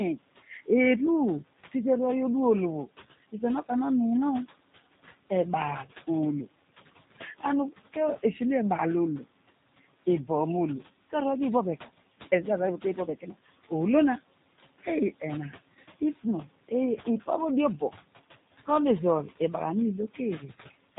awo todi arooy odual obho eezoor nokagh no pinona edaar olo esiolo ebaal olo edoon olo karooy obho ibogh eko? Ezolo arooy obho kebhobh olo, an a